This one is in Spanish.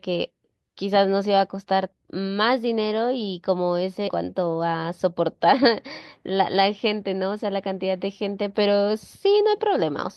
que quizás nos iba a costar más dinero y como ese cuanto a soportar la, la gente, ¿no? O sea, la cantidad de gente, pero sí, no hay problema, o